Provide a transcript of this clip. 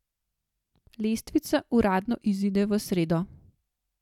Lestvica uradno izide v sredo.